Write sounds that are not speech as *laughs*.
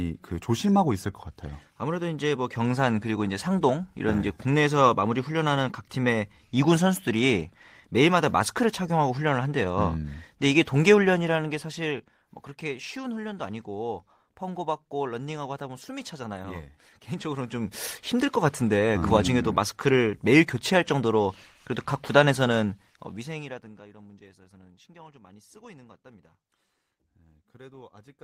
그 조심하고 있을 것 같아요. 아무래도 이제 뭐 경산 그리고 이제 상동 이런 네. 이제 국내에서 마무리 훈련하는 각 팀의 이군 선수들이 매일마다 마스크를 착용하고 훈련을 한대요. 음. 근데 이게 동계 훈련이라는 게 사실 뭐 그렇게 쉬운 훈련도 아니고 펑고받고 런닝하고 하다 보면 숨이 차잖아요. 예. *laughs* 개인적으로는 좀 힘들 것 같은데 그 음. 그 와중에도 마스크를 매일 교체할 정도로 그래도 각 구단에서는 어, 위생이라든가 이런 문제에서는 신경을 좀 많이 쓰고 있는 것 같답니다. 네, 그래도 아직까지